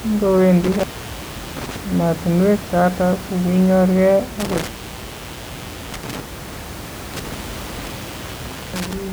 kingoweendii , emotunwek choton kokinyorkee